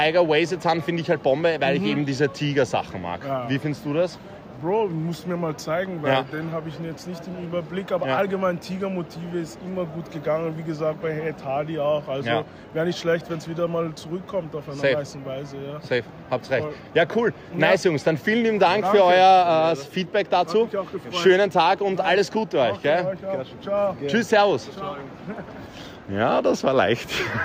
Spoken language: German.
Tiger Wazed haben finde ich halt Bombe, weil mhm. ich eben diese Tiger-Sachen mag. Ja. Wie findest du das? Bro, musst mir mal zeigen, weil ja. den habe ich jetzt nicht im Überblick. Aber ja. allgemein Tigermotive ist immer gut gegangen. Wie gesagt, bei Ed Hardy auch. Also ja. wäre nicht schlecht, wenn es wieder mal zurückkommt auf einer heißen Weise. Ja. Safe, habt recht. Ja, cool. Nice, Jungs. Dann vielen lieben Dank Danke. für euer äh, Feedback dazu. Schönen Tag und alles Gute euch. Gell? euch Ciao. Ciao. Tschüss, Servus. Ciao. Ja, das war leicht.